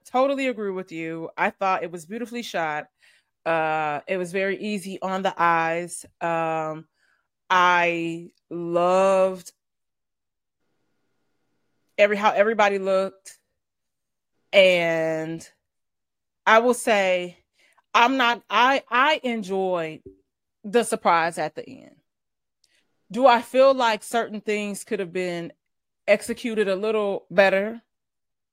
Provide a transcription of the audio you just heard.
totally agree with you. I thought it was beautifully shot. Uh, it was very easy on the eyes. Um, I loved every how everybody looked and I will say I'm not I I enjoyed the surprise at the end. Do I feel like certain things could have been executed a little better?